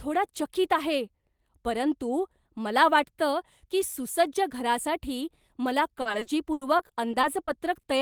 थोडा चकीत आहे, परंतु मला वाटतं की सुसज्ज घरासाठी मला काळजीपूर्वक अंदाजपत्रक